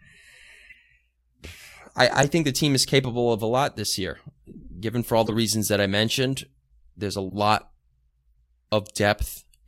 I, I think the team is capable of a lot this year, given for all the reasons that I mentioned. There's a lot of depth.